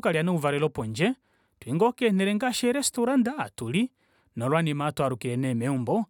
kalya nee ouvalelelo pondje hatu ngoo kenele ngaashi ee restaurants hatuli, nolwanima ohatwaalukile nee meumbo